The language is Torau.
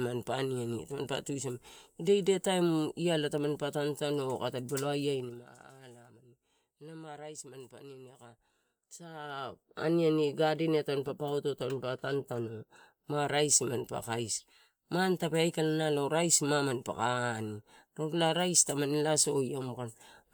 manpa aniani tampa tusa mani, ida ida taim iala tampa tanutanu aka tadi palo aiaini alamani elae ma raisi manipae aniani aka sa aniani gaden tampa pauto tampa tanutanu ma raisi manpa kaisi mane tape ai kala ma raisi, odonola raisi tamani lasoia mu kadaia,